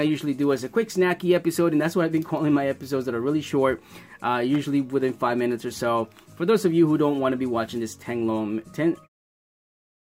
I usually do as a quick snacky episode and that's what I've been calling my episodes that are really short, uh, usually within five minutes or so. For those of you who don't want to be watching this 10, long, 10, 10 minute long videos,